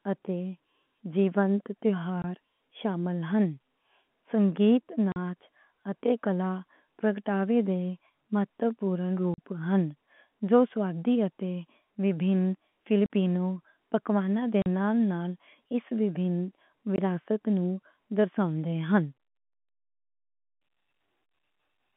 اتے جیوَنت تہوار سنگیت، ناچ اتے کلاں دا بنیادی روپ ہن۔ جو سوندھے اتے وکھرے فلپائینی کھان پین دے نال نال اس وکھری وراثت نوں وکھاؤندے ہن۔